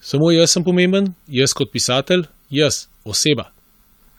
Samo jaz sem pomemben, jaz kot pisatelj, jaz, oseba!